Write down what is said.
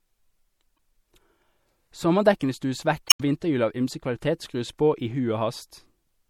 Sommerdekkene stues vekk og vinterhjul av ymse kvalitet skrus på i hui og hast.